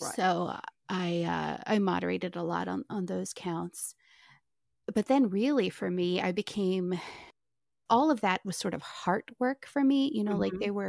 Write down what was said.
right. so i uh, i moderated a lot on on those counts but then really for me i became all of that was sort of heart work for me you know mm-hmm. like they were